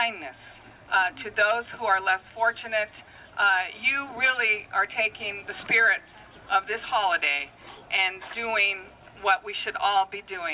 kindness uh, to those who are less fortunate. Uh, you really are taking the spirit of this holiday and doing what we should all be doing